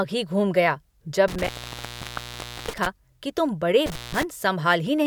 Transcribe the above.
ही घूम गया जब कि तुम बड़े संभाल ही नहीं